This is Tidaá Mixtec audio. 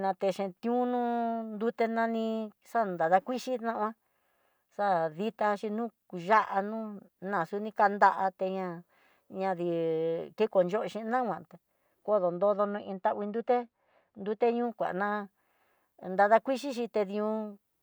nguinati xhin tiunú nrujte nani xandana kuixhii nama, da ditá xhi nú ya'á anu naxa nikandaté ña ñadi tikonño xhi nama, kodon nodono iin tangui nduté yunga naá narda kuixhii ti dión